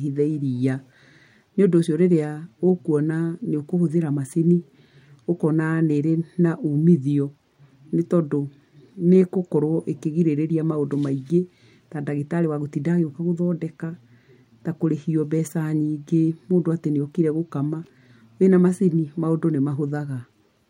ĩhithe iria. Nĩũndũ ũcio rĩrĩa ũkuona nĩũkũhũthĩra macini, ũkona nĩ irĩ na ũmithio, nĩtondũ nĩ gũkorwo ĩkĩgirĩrĩria maũndũ maingĩ, ta ndagĩtari wa gũtinda agĩũka gũthondeka, na kũrĩhio mbeca nyingĩ mũndũ atĩ nĩokire gũkama. Wĩna macini maũndũ nĩmahũthaga.